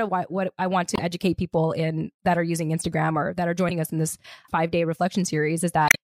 of why, what I want to educate people in that are using Instagram or that are joining us in this five day reflection series is that